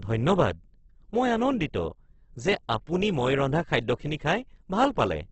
ধন্যবাদ! মই আনন্দিত যে আপুনি মই ৰন্ধা খাদ্যখিনি খাই ভাল পালে (চেফ)